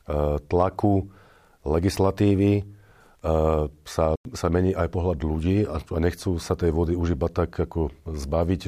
tlaku, legislatívy uh, sa, sa mení aj pohľad ľudí a, a nechcú sa tej vody už iba tak ako zbaviť,